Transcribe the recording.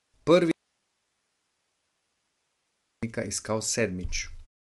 Prvi lastnika iskal sedmič.